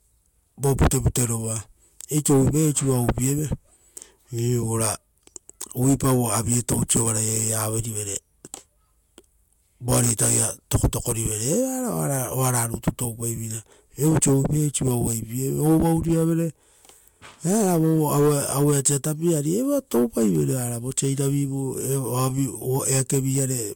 vo pute pute ro voa, oiso uvuipa ra osivuavu vaipieve. Iu, ora uvuipau avie tou sovaraia oira aue rivere, voa reita oira tokotoko rivere. Evara oara rutu toupaiveira, viapau oiso uvuipai ra osivuavu vai oieve, ovuvu urio avere, earaga vo aue asa tapi ari evoa toupaivere vara iravivu vo eakevi are